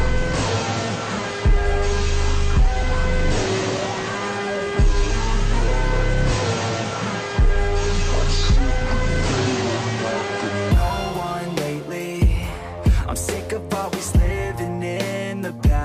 living in the